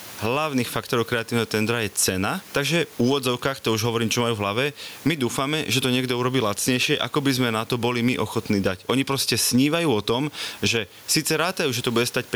hlavných faktorov kreatívneho tendra je cena, takže v úvodzovkách, to už hovorím, čo majú v hlave, my dúfame, že to niekto urobí lacnejšie, ako by sme na to boli my ochotní dať. Oni proste snívajú o tom, že síce rátajú, že to bude stať